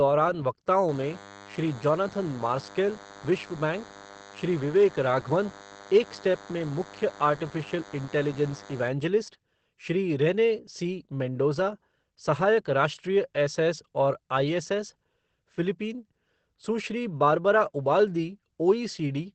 दौरान वक्ताओं में श्री जोनाथन मार्सकेल, विश्व बैंक, श्री विवेक राघवन, एकस्टेप में मुख्य artificial intelligence evangelist, Shri Rene C Mendoza, सहायक राष्ट्रीय एसएस और ISS, Philippine, Sushri Barbara Ubaldi, OECD